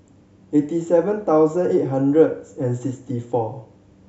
eighty seven thousand eight hundred and sixty four